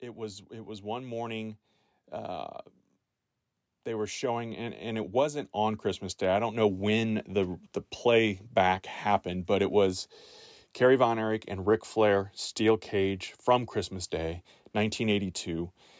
it was it was one morning. Uh, they were showing and, and it wasn't on Christmas Day. I don't know when the the playback happened, but it was Kerry Von Erich and Ric Flair Steel Cage from Christmas Day, 1982.